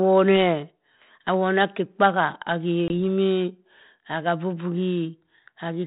awoneh. Awon ake ekpo ahah. Aghe eyimi, akhe abubughi, aghe